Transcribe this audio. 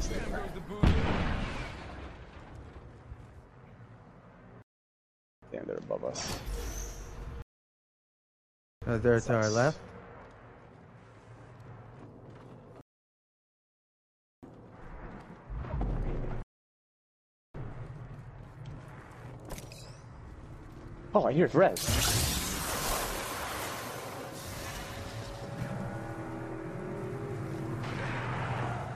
Damn, they're above us. Uh, they're to our left. Oh, I hear res.